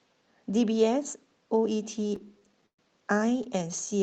D B S O E T I and C